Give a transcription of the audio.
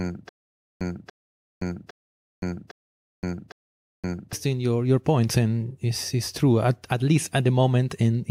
than interesting your your points, and is is true at at least at the moment, In